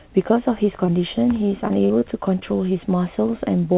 because of his condition he is unable to control his muscles and